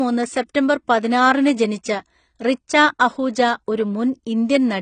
September പതിനാറിന് ജനിച്ച റിച്ച അഹൂജ ഒരു മുൻ ഇന്ത്യൻ